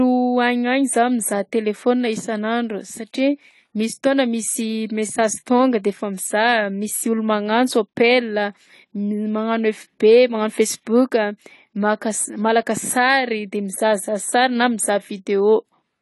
agny ho agny zaho mizaha telefaonina isagn'andro satria misy fotoana misy messazy tonga de efa mizaha, misy olo magnantso appel, m- magnano FB mangano facebook, maka s- malaka sary de mizahazaha sary na mizaha vidéo.